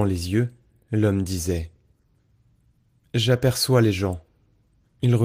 les yeux, l'homme disait J'aperçois les gens. Ils